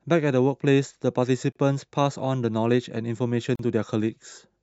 back at the workplace the participants pass on the knowledge and information to their colleagues